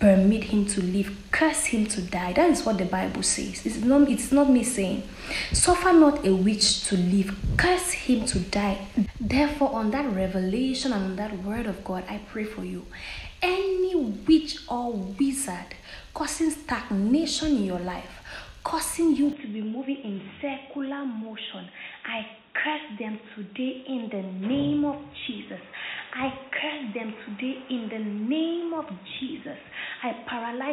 permit him to live, curse him to die. That is what the Bible says. It's not, it's not me saying, suffer not a witch to live, curse him to die. Therefore, on that revelation and on that word of God, I pray for you. Any witch or wizard causing stagnation in your life, causing you to be moving in circular motion, I curse them today in the name of Jesus. I curse them today in the name of Jesus. I paralyze